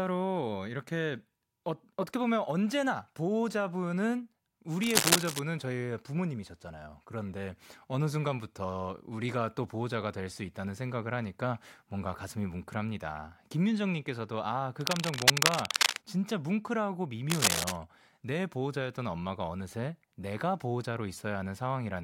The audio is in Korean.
진짜로 이렇게 어, 어떻게 보면 언제나 보호자분은 우리의 보호자분은 저희 부모님이셨잖아요. 그런데 어느 순간부터 우리가 또 보호자가 될 수 있다는 생각을 하니까 뭔가 가슴이 뭉클합니다. 김윤정님께서도 아, 그 감정 뭔가 진짜 뭉클하고 미묘해요. 내 보호자였던 엄마가 어느새 내가 보호자로 있어야 하는 상황이라는